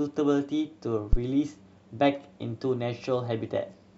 suitability to released back into natural habitat